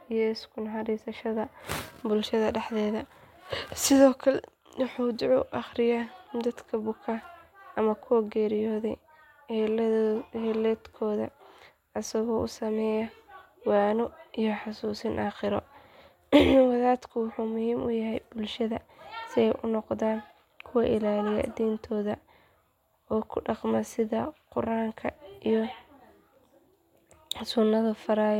iyo isu naxariisashada bulshada dhexdeeda sidoo kale wuxuu duco u akhriyaa dadka buka ama kuwa geeriyooday ehelkooda asagoo u sameeya waano iyo xusuusin aakhiro wadadku wuxuu muhiim u yahay bulshada si ay u noqdaan kuwo ilaaliya diintooda oo u dhaqma sida qur’aanka iyo sunnadu farayaan